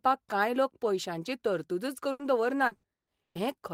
करपाक कांय लोक पयशांची तरतूदच करून दवरनात हें